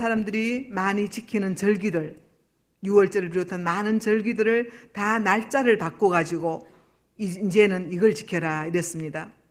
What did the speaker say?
사람들이 많이 지키는 절기들, 6월절을 비롯한 많은 절기들을 다 날짜를 바꿔 가지고 이제는 이걸 지켜라 이랬습니다.